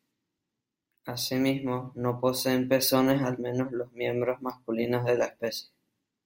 Así mismo, no poseen pezones, al menos los miembros masculinos de la especie.